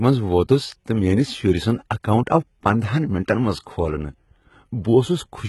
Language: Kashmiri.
منٛز ووتس تہٕ میٛٲنس شُرۍ سنٛد اکاونٹ آو پندہَن منٹن منٛز کھولنہٕ، بہٕ اوسس خوشی